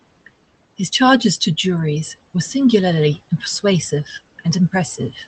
His charges to juries were singularly persuasive and impressive.